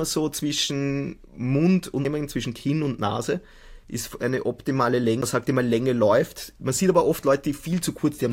so zwischen Mund und nehmen, zwischen Kinn und Nase ist eine optimale Länge. Man sagt immer, Länge läuft. Man sieht aber oft Leute, die viel zu kurz, die haben